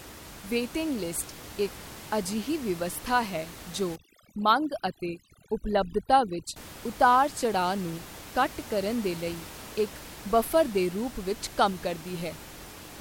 Waiting list ਇੱਕ ਅਜਿਹੀ ਵਿਵਸਥਾ ਹੈ ਜੋ ਮੰਗ ਅਤੇ ਉਪਲੱਬਧਤਾ ਵਿੱਚ ਉਤਰਾਅ ਚੜਾਅ ਨੂੰ ਘੱਟ ਕਰਨ ਦੇ ਲਈ ਇੱਕ ਬਫਰ ਦੇ ਰੂਪ ਵਿੱਚ ਕੰਮ ਕਰਦੀ ਹੈ।